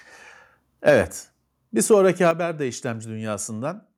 Evet, bir sonraki haber de işlemci dünyasından.